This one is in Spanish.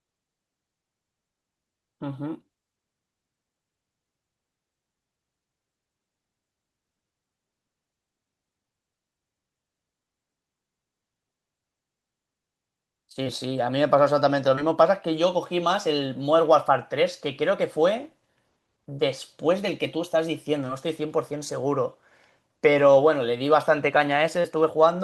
Ujú. Sí, sí, a mí me pasó exactamente lo mismo. Pasa que yo cogí más el Modern Warfare tres, que creo que fue después del que tú estás diciendo, no estoy 100% seguro. Pero bueno, le di bastante caña a ese, estuve jugando